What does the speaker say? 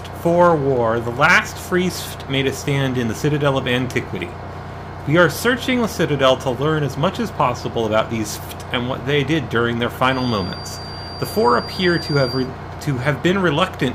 4 war, the last free S'pht made a stand in the Citadel of Antiquity. We are searching the Citadel to learn as much as possible about these and what they did during their final moments. The Pfhor appear to have to have been reluctant